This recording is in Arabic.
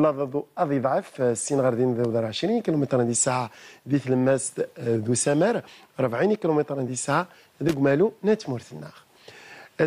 ولا ضدو اضي ضعف السين غاردين آه، ذو 20 كيلومتر دي الساعه ذي تلماس ذو سامر 40 كيلومتر دي الساعه ذو قمالو نتمورت مورثناخ